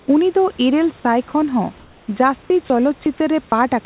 ᱩᱱᱤ ᱫᱚ ᱤᱨᱟᱹᱞ ᱥᱟᱭ ᱠᱷᱚᱱ ᱦᱚᱸ ᱡᱟᱹᱥᱛᱤ ᱪᱚᱞᱚᱛ ᱪᱤᱛᱟᱹᱨ ᱨᱮ ᱯᱟᱴᱷ